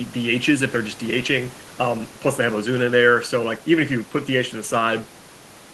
DHs if they're just DHing. Um, plus they have Ozuna in there, so like even if you put DH to the side,